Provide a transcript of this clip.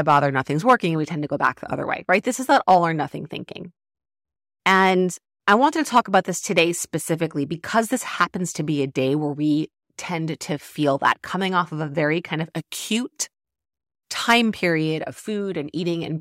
bother? Nothing's working. And we tend to go back the other way, right? This is that all or nothing thinking. And I wanted to talk about this today specifically because this happens to be a day where we tend to feel that coming off of a very kind of acute time period of food and eating and